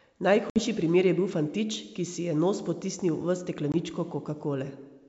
Najhujši primer je bil fantič, ki si je nos potisnil v stekleničko kokakole.